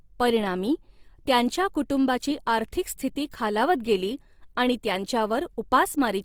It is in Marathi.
परिणामी, त्यांच्या कुटुंबाची आर्थिक स्थिती खालावत गेली आणि त्यांच्यावर उपासमारीची